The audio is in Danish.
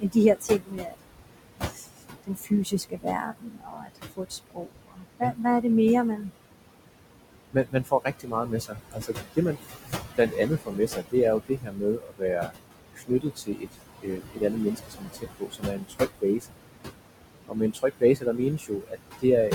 end de her ting med, at den fysiske verden, og at få et sprog, og hvad, ja. hvad er det mere, man... Man, man får rigtig meget med sig. Altså det, man blandt andet får med sig, det er jo det her med at være knyttet til et, øh, et andet menneske, som er tæt på, som er en tryg base. Og med en tryg base, der menes jo, at det er,